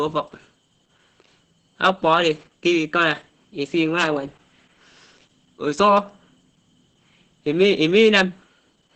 ufók, ákpók ádé k'ibikámá isi wáwád, usughó imi-imi nám,